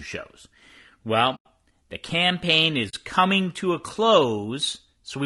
of shows. Well, the campaign is coming to a close, so we